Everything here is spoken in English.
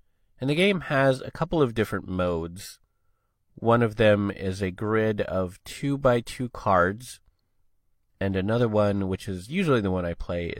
And the game has a couple of different modes. One of them is a grid of two by two cards, and another one, which is usually the one I play,